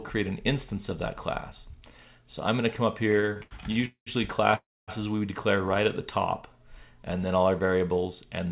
create an instance of that class. So I'm going to come up here, usually classes we would declare right at the top, and then all our variables, and